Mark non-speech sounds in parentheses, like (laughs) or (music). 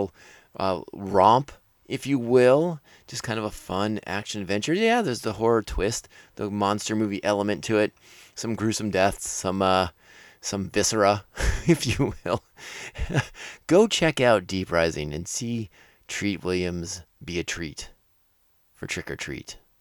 uh, romp, if you will. Just kind of a fun action adventure. Yeah, there's the horror twist, the monster movie element to it, some gruesome deaths, some uh, some viscera, (laughs) if you will. (laughs) Go check out Deep Rising and see Treat Williams be a treat for Trick or Treat.